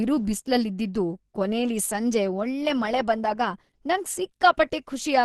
ಬಿರುಬಿಸ್ಲಿದ್ದಿದ್ದು ಕೊನೆಲಿ ಸಂಜೆ ಒಳ್ಳೆ ಮಳೆ ಬಂದಾಗ ನಂಗ್ ಸಿಕ್ಕಾಪಟ್ಟೆ ಖುಷಿ